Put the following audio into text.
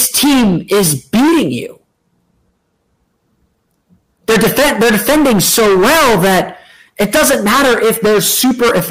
team is beating you. They're defend they're defending so well that it doesn't matter if they're super